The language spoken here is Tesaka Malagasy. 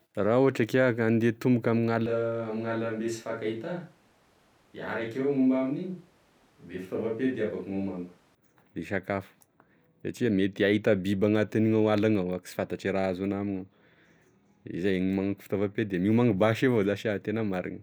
Raha ohatry ke iah kandeha tomboka amin'ala- amin'ala be sy hifankahita iah raiky avao miomba amin'iny da fitaovam-pidia eky ny homaniko de sakafo satria mety ahita biby anatin'ny oa ala any ao ah akoa sy fantatry raha ahazo anah amignao zay gn'hanomanako fitaovam-piadia de miomana basy avao za sa tena mariny.